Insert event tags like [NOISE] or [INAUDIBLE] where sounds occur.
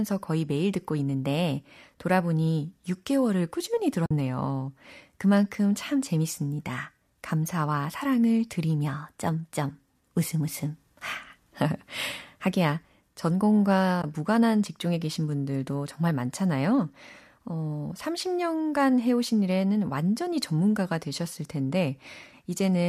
거의 매일 듣고 있는데 돌아보니 6개월을 꾸준히 들었네요. 그만큼 참 재밌습니다. 감사와 사랑을 드리며 점점 웃음 웃음. [LAUGHS] 하기야 전공과 무관한 직종에 계신 분들도 정말 많잖아요. 어, 30년간 해오신 일에는 완전히 전문가가 되셨을 텐데 이제는